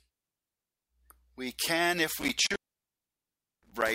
we can, if